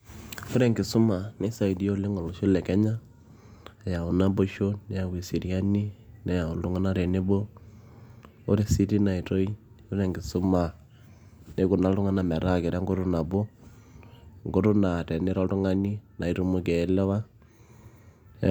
ore enkisuma nisaidia oleng olosho le kenya eyau naboisho neyau eseriani neyau iltung'anak tenebo ore sii tina oitoi yiolo enkisuma nikuna iltung'anak metaa kiro enkutuk nabo enkutuk naa teniro oltung'ani naa itumoki aelewa